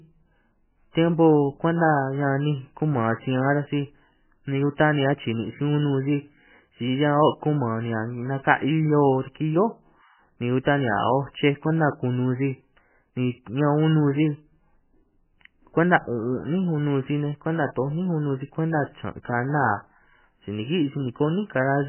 tiempo kwenta ñan ninj kuman snian ataj sij, uta ni achii nin' sij unun sij si ñan o' kuman ni a' naka' 'hio riki hioó, ni hiuj ta ni oj chej kwenta kunun sij ni ñan unun sij, kwenta un'un' 'nín unun sij nej kwenta toj 'nín unun sij kwenta chiñan' ka nna si niki si niko 'nín kara